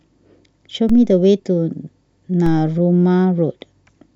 show me the way to Narooma Road